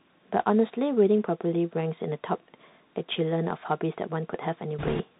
but honestly reading probably ranks in the top echelon of hobbies that one could have anyway